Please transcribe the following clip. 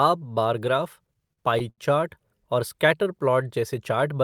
आप bar graph, pie chart और scatter plot जैसे चार्ट